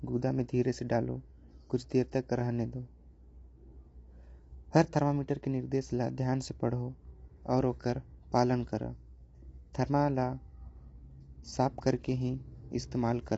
गुदा में धीरे से डालो कुछ देर तक रहने दो हर थर्मामीटर के निर्देश ल। ध्यान से पढ़ो आऊ ओकर पालन करो थर्मा ल साफ कर। के ही इस्तेमाल